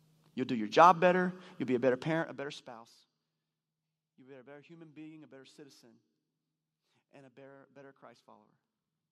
You'll do your job better. You'll be a better parent, a better spouse. You'll be a better human being, a better citizen, and a better, better Christ follower.